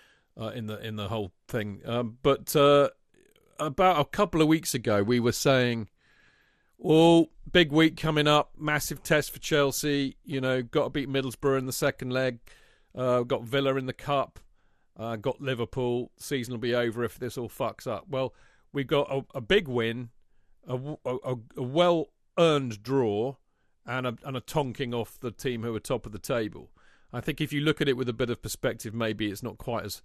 uh, in the in the whole thing. Um, but uh, about a couple of weeks ago, we were saying, "Oh, big week coming up, massive test for Chelsea. You know, got to beat Middlesbrough in the second leg. Uh, got Villa in the cup. Uh, got Liverpool. Season will be over if this all fucks up." Well, we got a, a big win a, a, a well earned draw and a, and a tonking off the team who were top of the table. I think if you look at it with a bit of perspective, maybe it's not quite as